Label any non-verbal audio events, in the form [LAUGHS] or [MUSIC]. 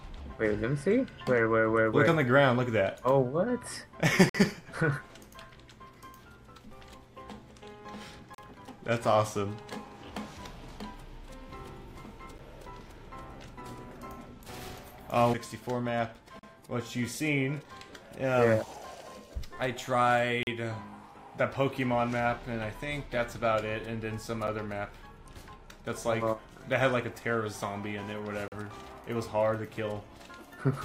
Wait, let me see. Where, where, where, Look where? on the ground. Look at that. Oh, what? [LAUGHS] That's awesome. Oh, 64 map. What you've seen. Um, yeah. I tried the Pokemon map, and I think that's about it, and then some other map. That's like uh, uh-huh. that had like a terrorist zombie in it or whatever. It was hard to kill.